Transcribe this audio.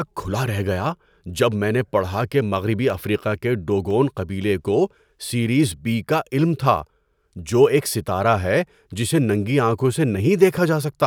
کھلا رہ گیا جب میں نے پڑھا کہ مغربی افریقہ کے ڈوگون قبیلے کو سیریس بی کا علم تھا، جو ایک ستارہ ہے جسے ننگی آنکھوں سے نہیں دیکھا جا سکتا۔